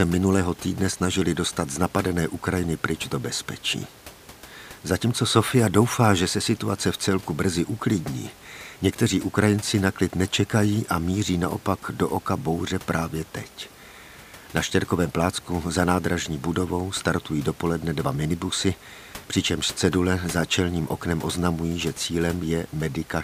minulého týdne snažili dostat z napadené Ukrajiny pryč do bezpečí. Zatímco Sofia doufá, že se situace v celku brzy uklidní, někteří Ukrajinci na klid nečekají a míří naopak do oka bouře právě teď. Na Štěrkovém plácku za nádražní budovou startují dopoledne dva minibusy, přičemž cedule za čelním oknem oznamují, že cílem je medika